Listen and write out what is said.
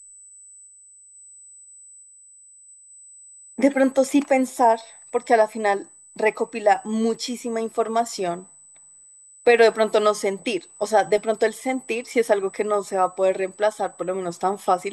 de pronto sí pensar, porque a la final recopila muchísima información, pero de pronto no sentir. O sea, de pronto el sentir sí es algo que no se va a poder reemplazar, por lo menos tan fácil,